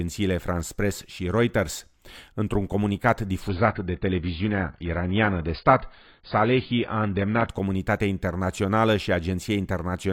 agențiile France Press și Reuters. Într-un comunicat difuzat de televiziunea iraniană de stat, Salehi a îndemnat comunitatea internațională și Agenția Internațională